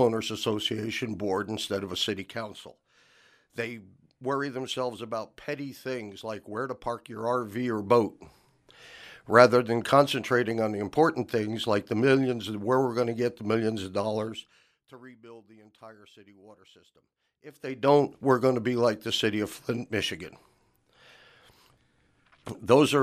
homeowners association board instead of a city council. They worry themselves about petty things like where to park your RV or boat, rather than concentrating on the important things like the millions and where we're going to get the millions of dollars to rebuild the entire city water system. If they don't, we're going to be like the city of Flint, Michigan. Those are